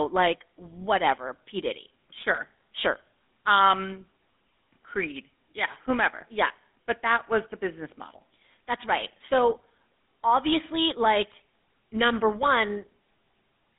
like whatever, P Diddy. Sure. Sure. Um, Creed. Yeah, whomever. Yeah. But that was the business model. That's right. So obviously, like, number one,